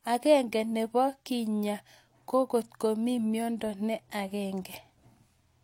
Ag'eng'e nepo kenyaa ko kotko mii miondo ne ag'eng'e